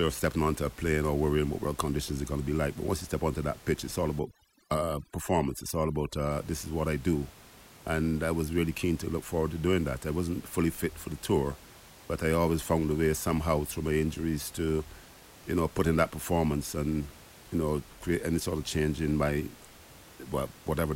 of stepping onto a plane or worrying what world conditions are going to be like. But once you step onto that pitch, it's all about uh, performance. It's all about uh, this is what I do. And I was really keen to look forward to doing that. I wasn't fully fit for the tour, but I always found a way somehow through my injuries to, you know, put in that performance and, you know, create any sort of change in my well, whatever